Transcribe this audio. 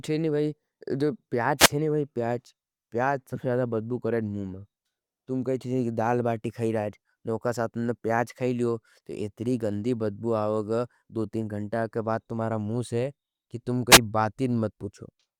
चे नहीं भाई, जो प्याज चे नहीं भाई, प्याज, प्याज सबसे लगा बद्बू करें मुँ में। तुम कई चीजने की दाल बाती खाई राज, नोका सातने प्याज खाई लियो। तो एतरी गंदी बद्बू आवग, दो तीन घंटा के बाद तुमारा मुँ से, कि तुम कई बातिन मत पुछो।